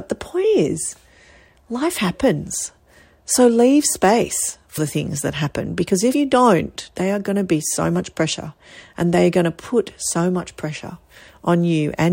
the point is, life happens. So leave space for the things that happen because if you don't, they are going to be so much pressure and they are going to put so much pressure on you and